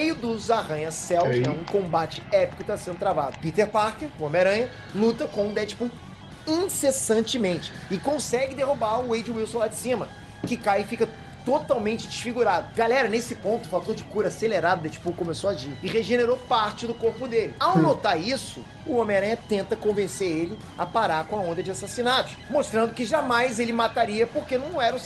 meio dos arranha-céus, né, um combate épico está sendo travado. Peter Parker, o Homem-Aranha, luta com o Deadpool incessantemente e consegue derrubar o Wade Wilson lá de cima, que cai e fica totalmente desfigurado. Galera, nesse ponto, o fator de cura acelerado do Deadpool começou a agir e regenerou parte do corpo dele. Ao hum. notar isso, o Homem-Aranha tenta convencer ele a parar com a onda de assassinatos, mostrando que jamais ele mataria porque não era o